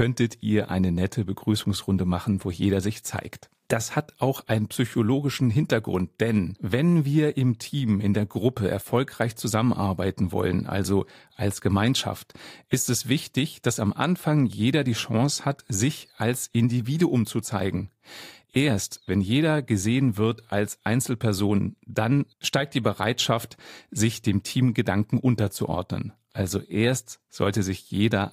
könntet ihr eine nette Begrüßungsrunde machen, wo jeder sich zeigt? Das hat auch einen psychologischen Hintergrund, denn wenn wir im Team, in der Gruppe erfolgreich zusammenarbeiten wollen, also als Gemeinschaft, ist es wichtig, dass am Anfang jeder die Chance hat, sich als Individuum zu zeigen. Erst wenn jeder gesehen wird als Einzelperson, dann steigt die Bereitschaft, sich dem Teamgedanken unterzuordnen. Also erst sollte sich jeder